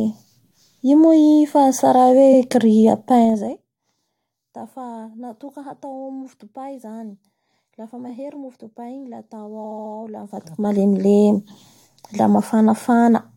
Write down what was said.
Eee i moa i fa tsaray hoe grille a pain zay dafa natoka hatao amin'ny mofo dipay zany, lafa mahery i mofo dipay igny la atao ao la mivadiky malemilemy, la mafanfana.